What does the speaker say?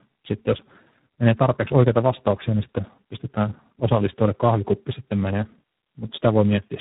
sitten jos menee tarpeeksi oikeita vastauksia, niin sitten pistetään osallistujalle kahvikuppi sitten menee. Mutta sitä voi miettiä